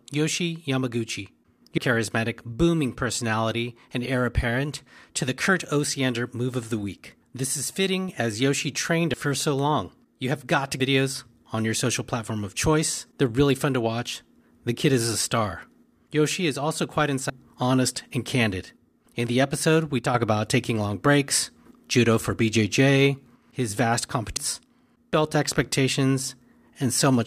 Yoshi Yamaguchi. charismatic, booming personality and heir apparent to the Kurt Osiander Move of the Week. This is fitting as Yoshi trained for so long. You have got to videos on your social platform of choice. They're really fun to watch. The kid is a star. Yoshi is also quite insightful, honest, and candid. In the episode, we talk about taking long breaks, judo for BJJ, his vast competition experience, belt expectations, and so much